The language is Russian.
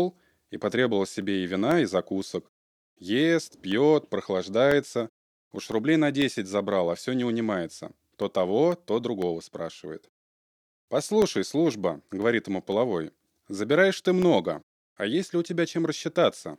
и потребовал себе и вина, и закусок. Ест, пьет, прохлаждается. Уж рублей на десять забрал, а все не унимается. То того, то другого спрашивает. «Послушай, служба», — говорит ему половой, — «забираешь ты много, а есть ли у тебя чем рассчитаться?